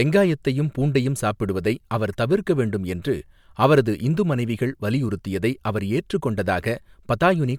வெங்காயத்தையும் பூண்டையும் சாப்பிடுவதை அவர் தவிர்க்க வேண்டும் என்று அவரது இந்து மனைவிகள் வலியுறுத்தியதை அவர் ஏற்றுக்கொண்டதாகப் பதாயுனி